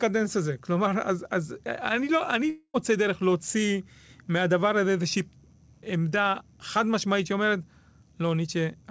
לדקדנס הזה. כלומר, אז, אז אני, לא, אני מוצא דרך להוציא מהדבר הזה איזושהי עמדה חד משמעית שאומרת, לא, ניטשה